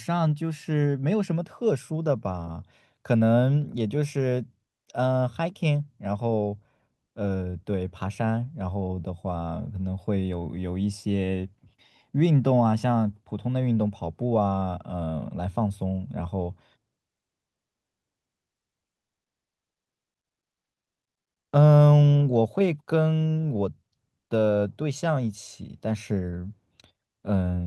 上就是没有什么特殊的吧，可能也就是，呃，hiking，然后，呃，对，爬山，然后的话可能会有有一些运动啊，像普通的运动，跑步啊，嗯、来放松，然后嗯，我会跟我的对象一起，但是，嗯，